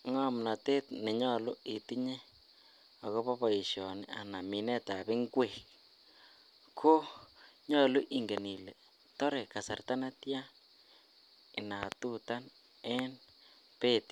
Ng'omnotet ne nyolu itinye akobo boishoni anan minetab inkwek ko nyolu ing'en ile tore kasarta netian inatutan en betit